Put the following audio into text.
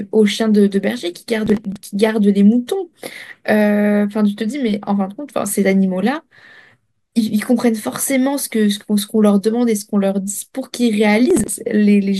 aux chiens de, de berger qui gardent, qui gardent les moutons. Euh, Enfin, tu te dis, mais en fin de compte, enfin, ces animaux-là, ils, ils comprennent forcément ce que, ce qu'on, ce qu'on leur demande et ce qu'on leur dit pour qu'ils réalisent les les